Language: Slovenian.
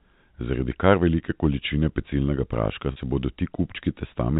Zaradi kar velike količine pecilnega praška se bodo ti kupčki testa